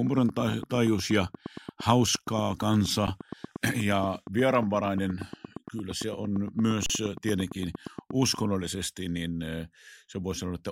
tajus ja hauskaa kansa ja vieranvarainen – kyllä se on myös tietenkin uskonnollisesti, niin se voi sanoa, että